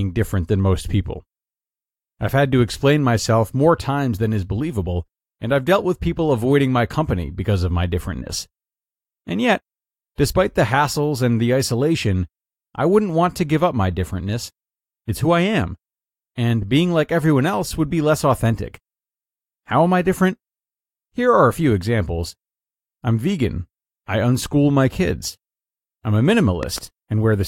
different than most people. I've had to explain myself more times than is believable, and I've dealt with people avoiding my company because of my differentness. And yet, Despite the hassles and the isolation, I wouldn't want to give up my differentness. It's who I am, and being like everyone else would be less authentic. How am I different? Here are a few examples. I'm vegan. I unschool my kids. I'm a minimalist and wear the